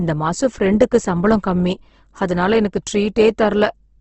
இந்த மாசம் பிரெண்டுக்கு சம்பளம் கம்மி, அதனால எனக்கு ட்ரீட்டே தரல.